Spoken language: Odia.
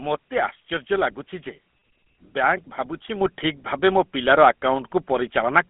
ମୋତେ ଆଶ୍ଚର୍ଯ୍ୟ ଲାଗୁଛି ଯେ ବ୍ୟାଙ୍କ ଭାବୁଛି ମୁଁ ଠିକ୍ ଭାବେ ମୋ ପିଲାର ଆକାଉଣ୍ଟକୁ ପରିଚାଳନା